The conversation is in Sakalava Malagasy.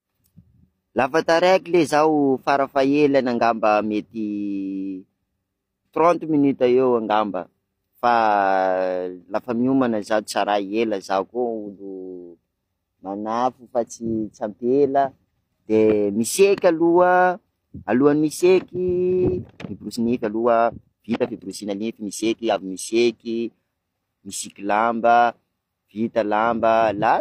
La fa taraiky ley zaho farafahelany ngamba mety trente minutes eo angamba fa la fa miomana zaho tsa raha ela zaho koa olo manafo fa tsy ampela de miseky aloha, alohan'ny miseky, miborosy nify aloha, vita ny fiborosoana nify de miseky, misiky lamba, vita lamba lasa